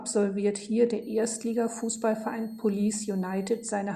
absolviert hier der Erstliga-Fußballverein Police United seine